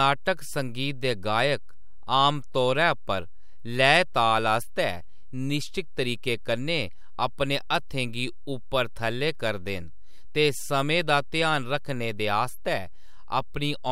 कर्नाटक संगीत दे गायक आमतौरे पर लैऽ-ताल आस्तै निश्चत तरीके कन्नै अपने हत्थें गी ऊप्पर-थ'ल्लै करदे न ते समें दा ध्यान रखने दे आस्तै अपनी